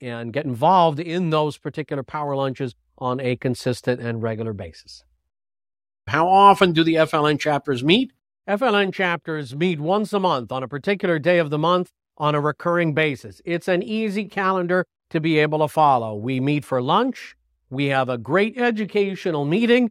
and get involved in those particular power lunches on a consistent and regular basis. How often do the FLN chapters meet? FLN chapters meet once a month on a particular day of the month on a recurring basis. It's an easy calendar to be able to follow. We meet for lunch, we have a great educational meeting